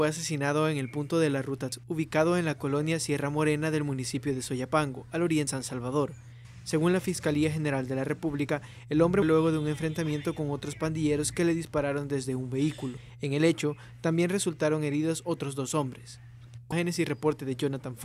asesinado en el punto de la Ruta 3, ubicado en la colonia Sierra Morena del municipio de Soyapango, al oriente San Salvador. Según la Fiscalía General de la República, el hombre luego de un enfrentamiento con otros pandilleros que le dispararon desde un vehículo. En el hecho, también resultaron heridos otros dos hombres. Con imágenes y reporte de Jonathan